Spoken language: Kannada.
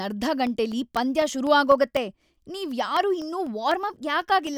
ಇನ್ನರ್ಧ ಗಂಟೆಲಿ ಪಂದ್ಯ ಶುರು ಆಗೋಗತ್ತೆ. ನೀವ್ಯಾರೂ ಇನ್ನೂ ವಾರ್ಮಪ್ ಯಾಕ್ ಆಗಿಲ್ಲ?